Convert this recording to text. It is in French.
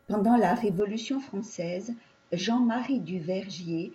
Pendant la Révolution française, Jean-Marie du Vergier